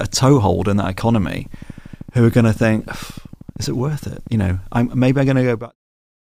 a toehold in that economy who are going to think, is it worth it? You know, I'm, maybe I'm going to go back to a more